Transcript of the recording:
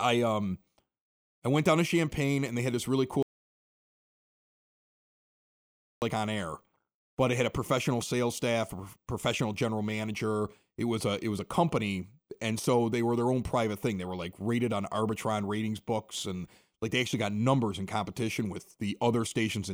I um I went down to Champaign and they had this really cool like on air, but it had a professional sales staff, a professional general manager. It was a it was a company, and so they were their own private thing. They were like rated on Arbitron ratings books, and like they actually got numbers in competition with the other stations in